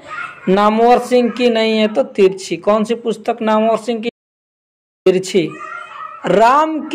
नामोर सिंह की नहीं है तो तिरछी कौन सी पुस्तक नामोर सिंह की तिरछी राम